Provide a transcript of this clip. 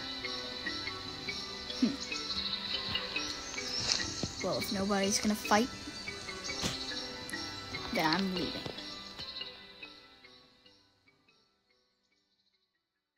Well, if nobody's gonna fight, then I'm leaving.